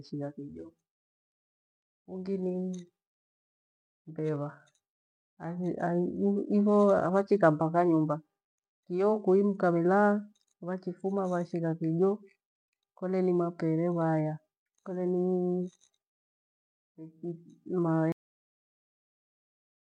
shigha kijo ungini mbeva. Ivo vachikaa mpaka nyumba kio kui mkamila vachifuma vashighakijo kole ni mapere vaya kole ni maemba